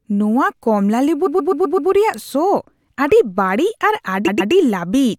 ᱱᱚᱣᱟ ᱠᱚᱢᱞᱟ ᱞᱤᱵᱩ ᱨᱮᱭᱟᱜ ᱥᱚ ᱟᱹᱰᱤ ᱵᱟᱹᱲᱤᱡ ᱟᱨ ᱟᱹᱰᱤ ᱞᱟᱹᱵᱤᱫ ᱾